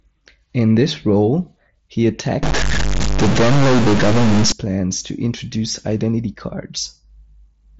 In this role, he attacked the then Labour government's plans to introduce identity cards.